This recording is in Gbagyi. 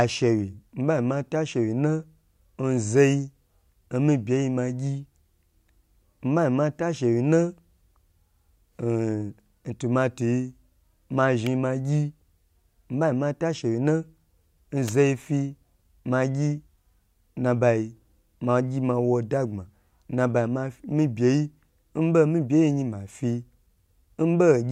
Ashiwyi n ba mima tashiwye na nzoi nmi beyi ma gyi nmami toshiwye na ntomato ma zhi ma gyi nmami mato ashewyi na nzofi magyi nnabayi maggi mawo dagbma nnabayi mamaibeyi nmi mibeyi mafi nbogyi